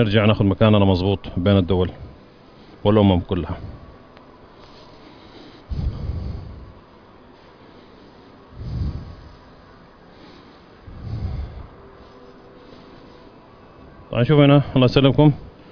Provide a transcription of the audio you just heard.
ونرجع ناخذ مكاننا مظبوط بين الدول والامم كلها طبعا شوف هنا الله يسلمكم